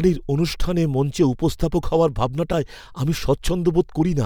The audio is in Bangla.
অনুষ্ঠানে মঞ্চে উপস্থাপক হওয়ার ভাবনাটায় আমি স্বচ্ছন্দ বোধ করি না।